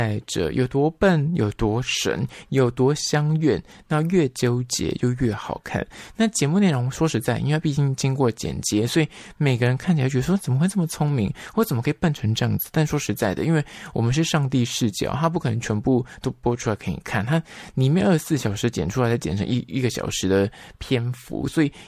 赛者有多笨、有多神、有多相怨，那越纠结就越好看。那节目内容说实在，因为毕竟经过剪接，所以每个人看起来觉得说，怎么会这么聪明，或怎么可以笨成这样子？但说实在的，因为我们是上帝视角，他不可能全部都播出来给你看，他里面二十四小时剪出来再剪成一一个小时的篇幅，所以